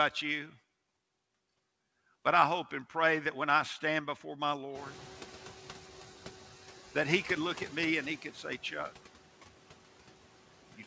about you, but I hope and pray that when I stand before my Lord, that He could look at me and He could say, Chuck, you